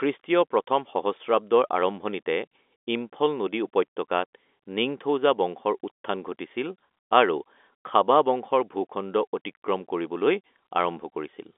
খ্ৰীষ্টীয় ১ম সহস্ৰাব্দৰ আৰম্ভণিতে ইম্ফল নদী উপত্যকাত নিংথৌজা বংশৰ উত্থান ঘটিছিল আৰু খাবা বংশৰ ভূখণ্ড অতিক্ৰম কৰিবলৈ আৰম্ভ কৰিছিল।